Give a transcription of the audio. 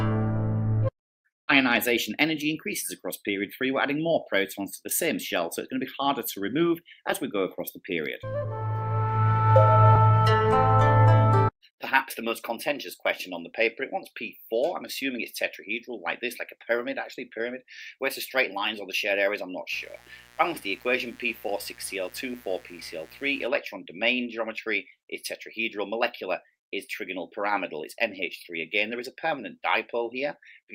Ionization energy increases across period 3. We're adding more protons to the same shell, so it's going to be harder to remove as we go across the period. perhaps the most contentious question on the paper. It wants P4. I'm assuming it's tetrahedral like this, like a pyramid, actually pyramid, Where's the straight lines or the shared areas, I'm not sure. Balance the equation P4, 6Cl2, 4PCl3. Electron domain geometry is tetrahedral. Molecular is trigonal pyramidal. It's NH3 again. There is a permanent dipole here